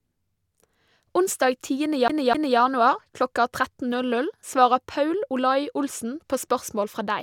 Onsdag 10. januar klokka 13.00 svarer Paul Olai Olssen på spørsmål fra